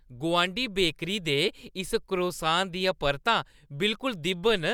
गोआंढी बेकरी दे इस क्रोसान दियां परतां बिलकुल दि'ब्ब न।